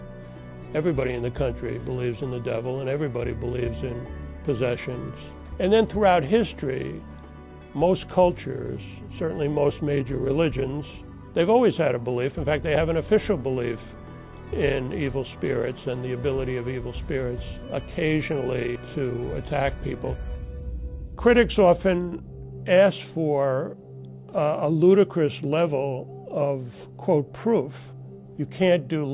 everybody in the country believes in the devil and everybody believes in possessions. And then throughout history, most cultures, certainly most major religions, they've always had a belief. In fact, they have an official belief in evil spirits and the ability of evil spirits occasionally to attack people. Critics often ask for uh, a ludicrous level of, quote, proof. You can't do